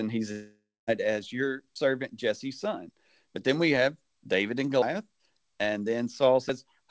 and he's as your servant Jesse's son but then we have David and Goliath and then Saul says